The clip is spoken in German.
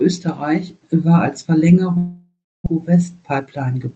Österreich, war als Verlängerung Nabucco-West-Pipeline